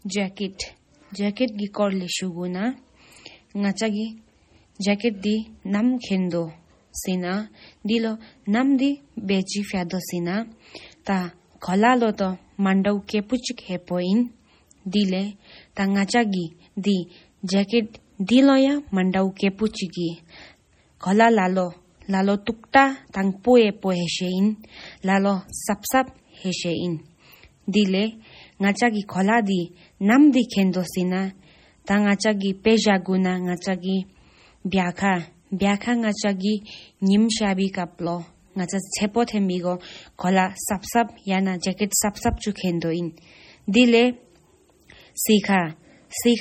ང་ཅ་ཀི་ཁོ་ལ་དི་ནམ་ཁེང་རྡོ་སེ་ན་ང་ཅ་གི་ཁོ་ལ་སེ་ཁཧ་ཆོང་་མ་ན་ཁོ་ལ་དེ་ལོ་ཁེང་རྡོ་ཨིན།